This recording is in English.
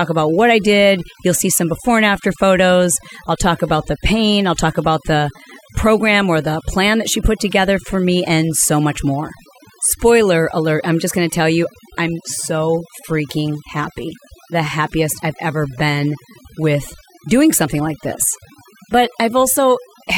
about what I did. You'll see some before and after photos. I'll talk about the pain. I'll talk about the program or the plan that she put together for me, and so much more. Spoiler alert, I'm just going to tell you, I'm so freaking happy. The happiest I've ever been with doing something like this. But I've also